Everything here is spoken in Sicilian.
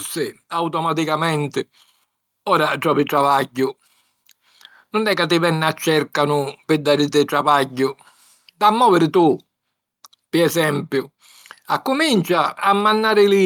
automaticamenti, ora trovi travagghiu. Nun è ca ti venn'a cèrcanu pi dàriti travagghiu. T'ha' a mòviri tu! Pi esempiu, accumincia a mannari